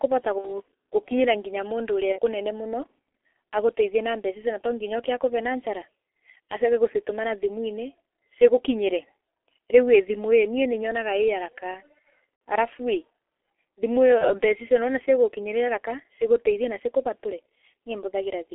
niũkũbota gũkinyĩra nginya mũndũ ũrĩa kũnene mũno agũteithie na mbeca icio na to nginya ooke akube na njara acoke egũcitũmana thimũ-inĩ cigũkinyĩre rĩu ĩĩ thimũ ĩĩ niĩ nĩnyonaga ĩ haraka arabu ĩĩ mbeca icio cigũgũkinyĩra haraka, cigíũteithie na cikũbatũre. Niĩ mbũthagĩra